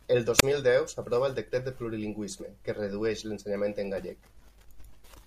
El dos mil deu s'aprova el Decret de plurilingüisme, que redueix l'ensenyament en gallec.